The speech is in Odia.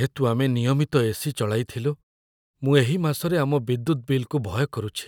ଯେହେତୁ ଆମେ ନିୟମିତ ଏ.ସି. ଚଳାଇଥିଲୁ, ମୁଁ ଏହି ମାସରେ ଆମ ବିଦ୍ୟୁତ୍ ବିଲ୍‌କୁ ଭୟ କରୁଛି।